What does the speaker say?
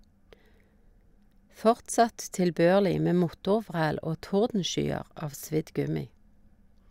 Fortsatt tilbørlig med motorvræl og tordenskyer av svidd gummi.